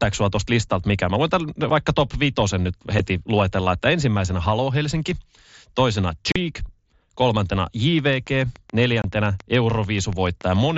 sua tuosta listalta mikä? Mä voin tämän, vaikka top vitosen nyt heti luetella, että ensimmäisenä Halo Helsinki, toisena Cheek, kolmantena JVG, neljäntenä Euroviisuvoittaja